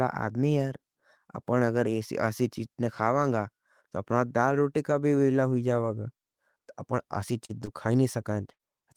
आदमी हज। अपने अगर एसी आसी चीज़ ने खावांगा, तो अपने डाल रूटी का बेवेला हुई जावांगा। तो अपने आसी चीज़ खायी ना सकत। यह